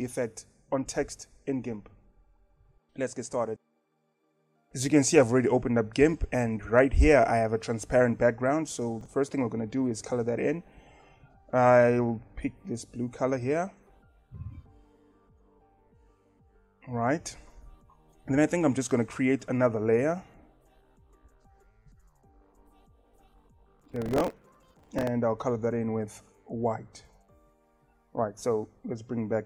effect on text in GIMP. Let's get started. As you can see, I've already opened up GIMP and right here I have a transparent background. So the first thing we're going to do is color that in. I'll pick this blue color here. right. And then I think I'm just going to create another layer. There we go. And I'll color that in with white. Right. so let's bring back